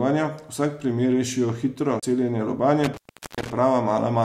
vsak primer rešijo hitro, celjenje lobanje prava mala